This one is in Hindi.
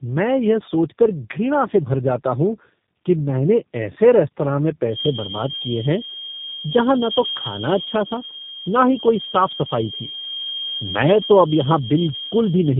मैं यह सोचकर घृणा से भर जाता हूँ कि मैंने ऐसे रेस्तरां में पैसे बर्बाद किए हैं जहाँ न तो खाना अच्छा था न ही कोई साफ़ सफ़ाई थी। मैं तो अब यहाँ बिलकुल भी खा